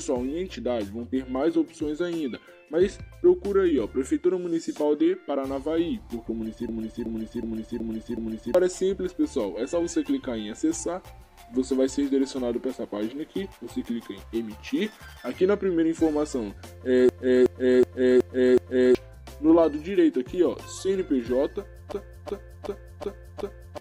pessoal, em entidade vão ter mais opções ainda, mas procura aí, ó, Prefeitura Municipal de Paranavaí, porque o município Agora é simples, pessoal, é só você clicar em acessar você vai ser direcionado para essa página aqui. Você clica em emitir. Aqui na primeira informação, é, No lado direito aqui, ó, CNPJ. estar